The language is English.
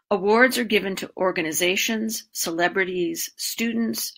Awards are given to organizations, celebrities, students,